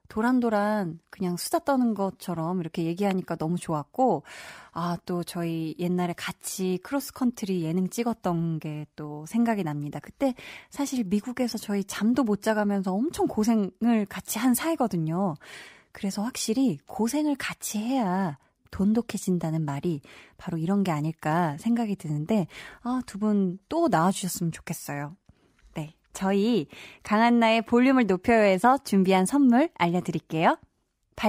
도란도란 그냥 수다 떠는 것처럼 이렇게 얘기하니까 너무 좋았고, 아, 또 저희 옛날에 같이 크로스컨트리 예능 찍었던 게 또 생각이 납니다. 그때 사실 미국에서 저희 잠도 못 자가면서 엄청 고생을 같이 한 사이거든요. 그래서 확실히 고생을 같이 해야 돈독해진다는 말이 바로 이런 게 아닐까 생각이 드는데, 아, 두분 또 나와주셨으면 좋겠어요. 네. 저희 강한나의 볼륨을 높여요에서 준비한 선물 알려드릴게요.